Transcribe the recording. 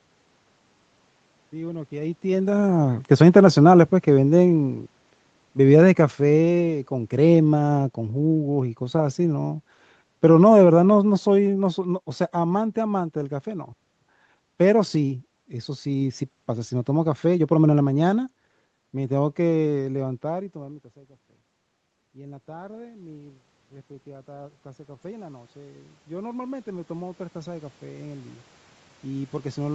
Y bueno, que hay tiendas que son internacionales, pues, que venden bebidas de café con crema, con jugos y cosas así, ¿no? Pero no, de verdad no, no soy, no, so- no, o sea, amante, amante del café, no. Pero sí, eso sí, sí pasa. Si no tomo café, yo por lo menos en la mañana me tengo que levantar y tomar mi taza de café. Y en la tarde, mi respectiva ta- taza de café y en la noche. Yo normalmente me tomo tres tazas de café en el día. Y porque si no lo hago,